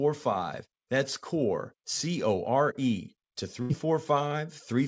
345. That's CORE, C O R E, to 345